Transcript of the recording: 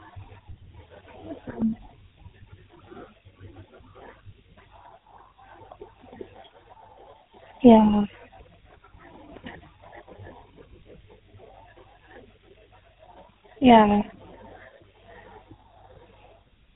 Ya, ya,